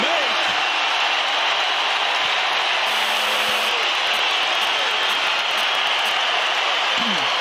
make